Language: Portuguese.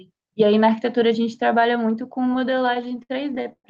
e aí na arquitetura a gente trabalha muito com modelagem três d para